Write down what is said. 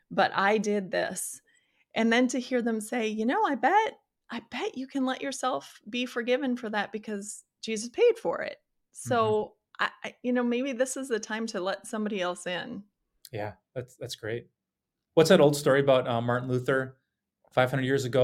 but I did this. And then to hear them say, you know, I bet, I bet you can let yourself be forgiven for that because Jesus paid for it. Mm-hmm. So, mm-hmm. I, you know, maybe this is the time to let somebody else in. Yeah, that's that's great. What's that old story about uh, Martin Luther? 500 years ago